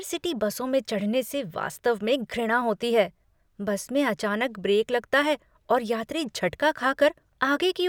City बसों में चढ़ने से वास्तव में घृणा होती है। बस में अचानक ब्रेक लगता है और यात्री झटका खा कर आगे की